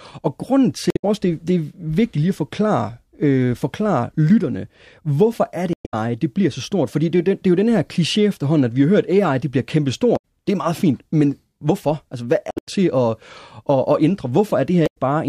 Og grunden til, også, det, det er vigtigt lige at forklare, øh, forklare lytterne, hvorfor er det, AI det bliver så stort? Fordi det, det, det er jo den her kliché efterhånden, at vi har hørt, at AI det bliver kæmpestort. Det er meget fint, men hvorfor? Altså, hvad til at, at, at ændre? Hvorfor er det her bare